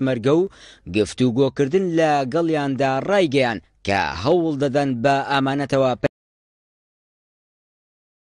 پێشمەرگە و گفتوگۆکردن لە گەڵیاندا ڕایگەیان کە هەوڵ دەدەن بە ئامانەتەوە بگەێنن